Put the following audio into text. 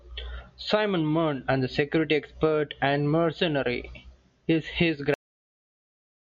Simon Mann, the security expert and mercenary, is his